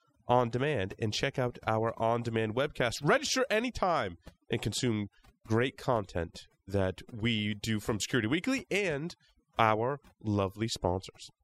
on demand and check out our on demand webcast. Register anytime and consume great content that we do from Security Weekly and our lovely sponsors.